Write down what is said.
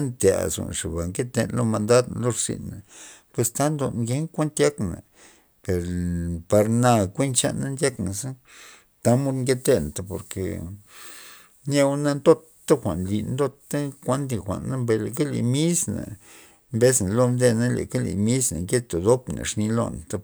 te las xaba byan lo mandad iirzynxa pue ta tyon ken kuan tyakna kon ze ntea lozon lo ba nketen lo mandad na lo rzyna pues ta ndon ken kuan tyakna per par na kuent chana ndyakna tamod nketen ke nyeo na tota nlyn tota thi jwa'n li misna mbesna lo mdena le misna todob na exny lon